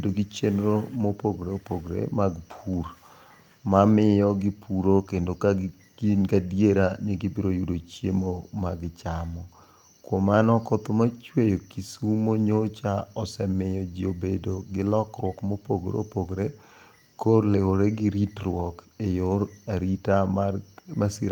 gi chenro ma opogore opogore mar pur ma miyo gi puro kendo kagin ga adiera ni gi biro yudo chiemo ma gi chamo. Kuom mano koth ma ochwe kisumo nyocha osemiyo ji obedo gi lokruok ma opogore opogore ka oluwore ritruok e yor arita mar masira